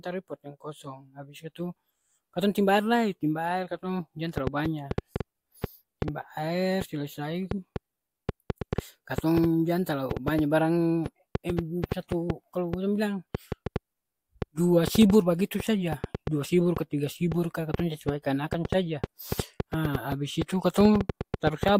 taru di porteng kosong. Abis itu, katong timba aer lai, timba aer jang talo banya. Timba aer, selesai, katong jang talu banya barang em satu kalo katong bilang dua sibur bagitu saja. Dua sibur ka tiga sibur ka katong sesuaikan akang saja. Ha abis itu katong taru